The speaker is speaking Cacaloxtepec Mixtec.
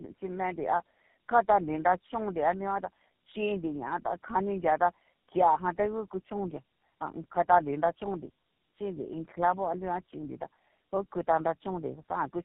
chinenri a katanri nrachónnri a nuguan tá chinri ña tá kaninria tá, kiajan ta ngu nguchónnria ha a an. katanri nrachónnri, chinri iin clavo a nuguan chinritá okuta nrachonnri taxajan